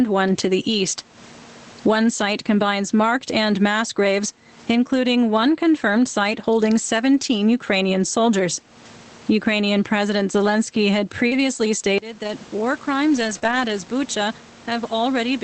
one to the east. One site combines marked and mass graves, including one confirmed site holding 17 Ukrainian soldiers. Ukrainian President Zelensky had previously stated that war crimes as bad as Bucha have already been